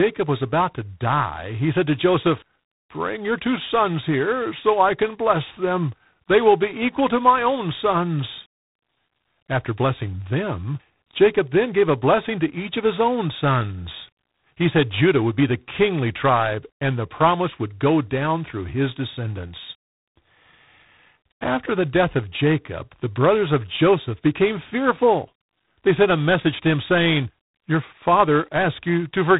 Jacob was about to die, he said to Joseph, Bring your two sons here so I can bless them. They will be equal to my own sons. After blessing them, Jacob then gave a blessing to each of his own sons. He said Judah would be the kingly tribe, and the promise would go down through his descendants. After the death of Jacob, the brothers of Joseph became fearful. They sent a message to him saying, your father asks you to